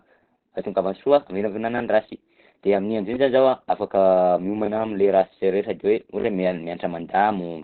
ahatongavan'ny soa aminavinana ny rasy de amin'iny am'zay zany zaho a afaka miomana am'le rasy rehetra de hoe ohatra hoe mia- mianatra mandamo